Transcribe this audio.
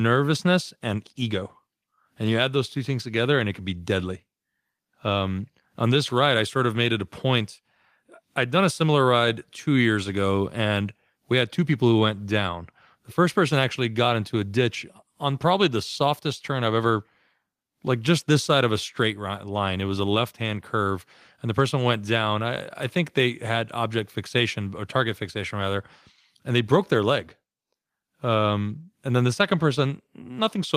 nervousness and ego. And you add those two things together and it could be deadly. Um, on this ride, I sort of made it a point. I'd done a similar ride two years ago and we had two people who went down. The first person actually got into a ditch on probably the softest turn I've ever, like just this side of a straight line. It was a left hand curve and the person went down. I, I think they had object fixation or target fixation rather, and they broke their leg. Um, and then the second person, nothing so